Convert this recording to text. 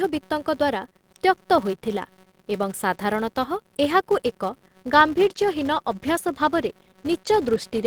ମଧ୍ୟବିତ୍ତଙ୍କ ଦ୍ୱାରା ତ୍ୟକ୍ତ ହୋଇଥିଲା ଏବଂ ସାଧାରଣତଃ ଏହାକୁ ଏକ ଗାମ୍ଭୀର୍ଯ୍ୟହୀନ ଅଭ୍ୟାସ ଭାବରେ ନୀଚଦୃଷ୍ଟିରେ